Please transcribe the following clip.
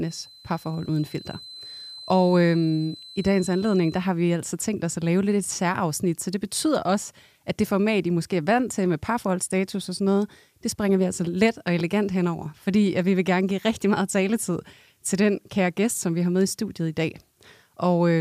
mændenes parforhold uden filter. Og øhm, i dagens anledning, der har vi altså tænkt os at lave lidt et særafsnit, så det betyder også, at det format, I måske er vant til med parforholdsstatus og sådan noget, det springer vi altså let og elegant henover, fordi at vi vil gerne give rigtig meget taletid til den kære gæst, som vi har med i studiet i dag. Og